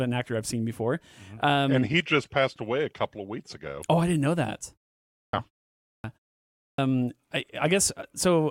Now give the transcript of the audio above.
an actor I've seen before. Mm-hmm. Um, and he just passed away a couple of weeks ago. Oh, I didn't know that. Yeah. Yeah um, I, I, guess uh, so.